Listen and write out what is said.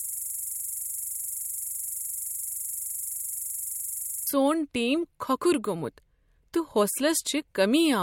سون ٹیم کھۄکھُر گومت تہ حوصلس چھےٚ کٔمی